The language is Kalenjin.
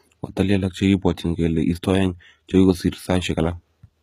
Watalii alak chekibwotyin kele isto aeng chekikokisor saishek alak.